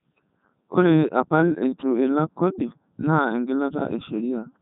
Ore apal eitu ilak kodi naa engilata e sheria.